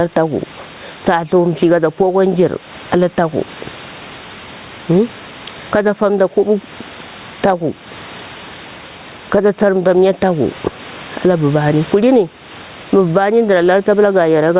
taku ta thu thi kata pu jir ala taku kafa famta kaba taku kata tsarumta mya ta ku ala babani kulmi mu bubani ɗalari ta pula ga yara ka